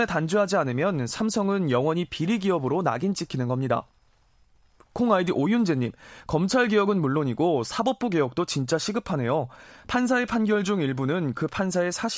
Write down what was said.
단죄하지 않으면 삼성은 영원히 비리 기업으로 낙인 찍히는 겁니다. 콩 아이디 오윤재님, 검찰 개혁은 물론이고 사법부 개혁도 진짜 시급하네요. 판사의 판결 중 일부는 그 판사의 사심이